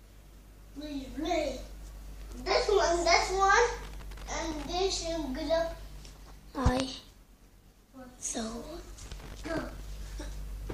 This one, this one, and this one, good up. I. So.